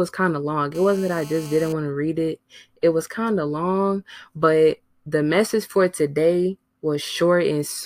kind of long. It wasn't that I just didn't want to read it, it was kind of long, but the message for today was short and